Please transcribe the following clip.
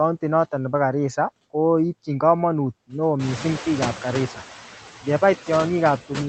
kaondi nebo Garissa koipchin kamanut neo missing biikab Garissa. Ngebai tiongik ab tumin